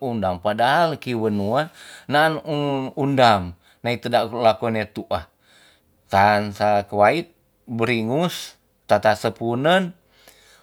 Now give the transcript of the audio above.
undam padahal, ki wenua naan um undam nae tu da lako ne tu'a tan sa kowait beringus tata sepunen